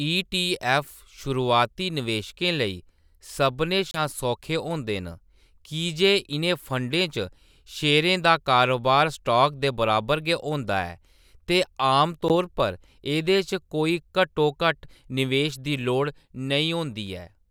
ई. T. F. शुरुआती निवेशकें लेई सभनें शा सौखे होंदे न की जे इʼनें फंडें च शेयरें दा कारोबार स्टाक दे बराबर गै होंदा ऐ ते आमतौर पर एह्‌‌‌दे च कोई घट्टोघट्ट निवेश दी लोड़ नेईं होंदी ऐ।